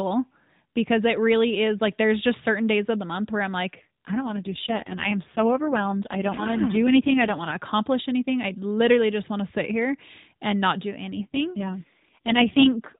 because it really is like there's just certain days of the month where I'm like, I don't want to do shit. And I am so overwhelmed. I don't yeah. want to do anything. I don't want to accomplish anything. I literally just want to sit here and not do anything. Yeah. And I think